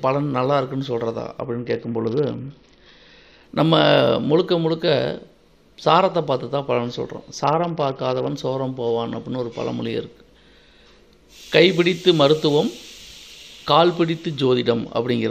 பலன் நல்லா இருக்குன்னு சொல்கிறதா அப்படின்னு கேட்கும் பொழுது நம்ம முழுக்க முழுக்க சாரத்தை பார்த்து தான் பலன் சொல்கிறோம் சாரம் பார்க்காதவன் சோரம் போவான் அப்படின்னு ஒரு பழமொழி இருக்குது கைப்பிடித்து மருத்துவம் கால் பிடித்து ஜோதிடம் அப்படிங்கிறது